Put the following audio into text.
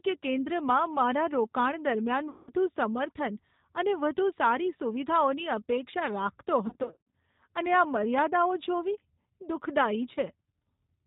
કેન્દ્રમાં મારા રોકાણ દરમિયાન વધુ સમર્થન અને વધુ સારી સુવિધાઓની અપેક્ષા રાખતો હતો, અને આ મર્યાદાઓ જોવી દુઃખદાયી છે.